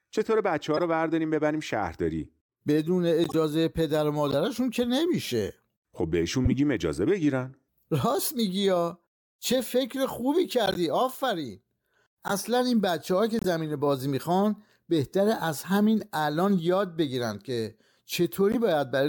چطوره بچه ها رو برداریم ببریم شهرداری بدون اجازه پدر و مادرشون که نمیشه خب بهشون میگیم اجازه بگیرن راست میگی یا چه فکر خوبی کردی آفرین اصلا این بچه که زمین بازی میخوان بهتر از همین الان یاد بگیرن که چطوری باید برای